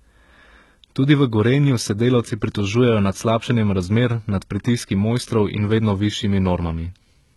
Tudi v Gorenju se delavci pritožujejo nad slabšanjem razmer, nad pritiski mojstrov in vedno višjimi normami.